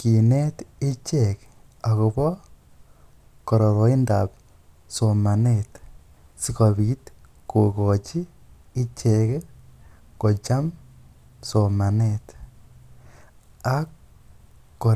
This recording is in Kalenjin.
kinet ichek akobo kororonindab somanet sikobit kokochi ichek kocham somanet ak